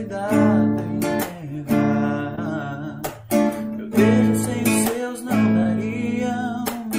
cuidado